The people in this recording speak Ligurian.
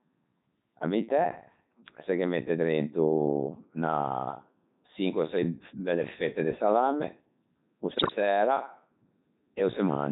se ghe mette drento unna çinque o sëi belle fette de salamme, o se særa e o se mangia.